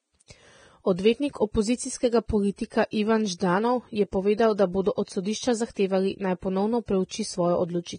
Odvetnik opozicijskega politika Ivan Ždanov je povedal, da bodo od sodišča zahtevali, naj ponovno preuči svojo odločitev.